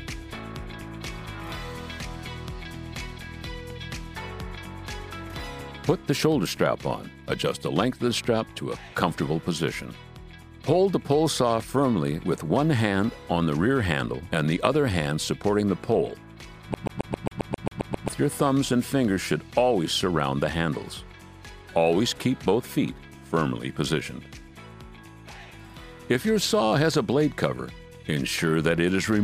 Put the shoulder strap on. Adjust the length of the strap to a comfortable position. Hold the pole saw firmly with one hand on the rear handle and the other hand supporting the pole. Both your thumbs and fingers should always surround the handles. Always keep both feet firmly positioned. If your saw has a blade cover, Ensure that it is